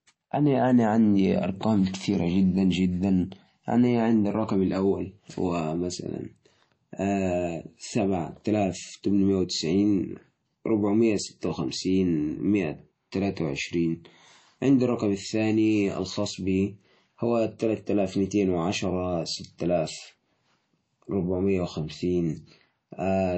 مثال علي رقم هاتف اربعه, خمسه, سته, سبعه, واحد, اثنين, ثلاثه, صفر, خمسه, صفر. الرقم الثاني سته, خمسه, اربعه, ثلاثه, تسعه,